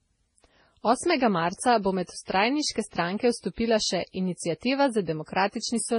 Osmega marca bo med vstajniške stranke vstopila še Iniciativa za demokratični